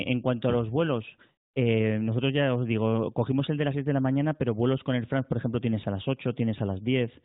en cuanto a los vuelos, eh, nosotros ya os digo, cogimos el de las 6 de la mañana, pero vuelos con Air France, por ejemplo, tienes a las 8, tienes a las 10.